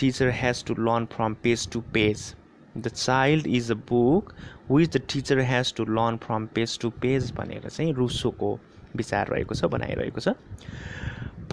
teacher has to learn from page to page the child is a book who is the teacher has to learn from page to page भनेर चाहिँ रुसोको विचार रहेको छ बनाइरहेको छ